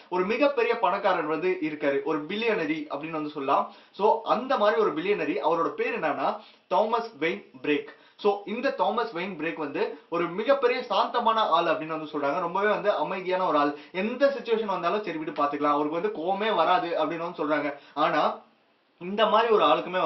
ஒரு மிகப்பெரிய பணக்காரன் வந்து இருக்காரு ஒரு பில்லியனரி அப்படின்னு வந்து சொல்லலாம் ஸோ அந்த மாதிரி ஒரு பில்லியனரி அவரோட பேர் என்னன்னா தாமஸ் வெயின் பிரேக் ஸோ இந்த தாமஸ் வெயின் பிரேக் வந்து ஒரு மிகப்பெரிய சாந்தமான ஆள் அப்படின்னு வந்து சொல்றாங்க ரொம்பவே வந்து அமைதியான ஒரு ஆள் எந்த சுச்சுவேஷன் வந்தாலும் சரி விட்டு பார்த்துக்கலாம் அவருக்கு வந்து கோமே வராது அப்படின்னு வந்து சொல்றாங்க ஆனா இந்த மாதிரி ஒரு ஆளுக்குமே